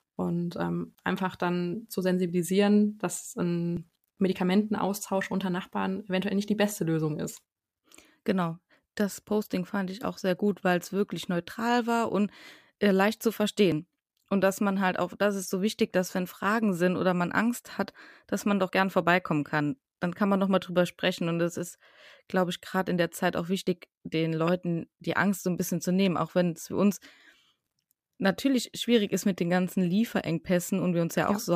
Und ähm, einfach dann zu sensibilisieren, dass ein Medikamentenaustausch unter Nachbarn eventuell nicht die beste Lösung ist. Genau. Das Posting fand ich auch sehr gut, weil es wirklich neutral war und äh, leicht zu verstehen. Und dass man halt auch, das ist so wichtig, dass wenn Fragen sind oder man Angst hat, dass man doch gern vorbeikommen kann. Dann kann man nochmal drüber sprechen. Und es ist, glaube ich, gerade in der Zeit auch wichtig, den Leuten die Angst so ein bisschen zu nehmen, auch wenn es für uns natürlich schwierig ist mit den ganzen Lieferengpässen und wir uns ja auch